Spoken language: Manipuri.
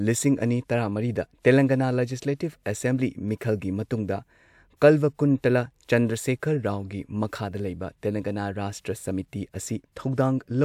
ꯂꯤꯁꯤꯡ ꯑꯅꯤ ꯇꯔꯥꯃꯔꯤꯗ ꯇꯦꯂꯪꯒꯅꯥ ꯂꯦꯖꯤꯁꯂꯦꯇꯤꯚ ꯑꯦꯁꯦꯝꯕ꯭ꯂꯤ ꯃꯤꯈꯜꯒꯤ ꯃꯇꯨꯡꯗ ꯀꯜꯚꯥꯀꯨꯟꯇꯂꯥ ꯆꯟꯗ꯭ꯔꯁꯦꯀꯔ ꯔꯥꯎꯒꯤ ꯃꯈꯥꯗ ꯂꯩꯕ ꯇꯦꯂꯡꯒꯥꯅꯥ ꯔꯥꯁꯇ꯭ꯔ ꯁꯃꯤꯇꯤ ꯑꯁꯤ ꯊꯧꯗꯥꯡ